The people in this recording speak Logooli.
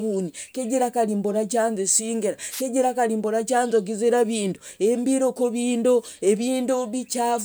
kigira mbura kari chanzisingira, kigira mbura chanzogizira ivindu, imbiru kuvindu, vindu vichafu.